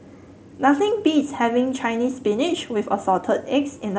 nothing beats having Chinese Spinach with Assorted Eggs in the